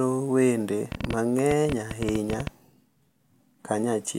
wende mang’eny ahinya kanyachiel